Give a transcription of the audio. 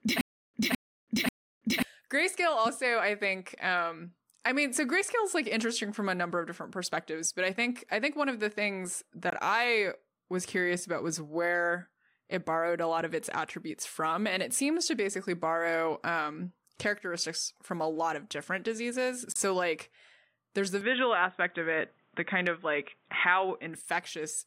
Grayscale also, I think, um, I mean, so grayscale is like interesting from a number of different perspectives, but I think I think one of the things that I was curious about was where it borrowed a lot of its attributes from, and it seems to basically borrow um, characteristics from a lot of different diseases. So like, there's the visual aspect of it, the kind of like how infectious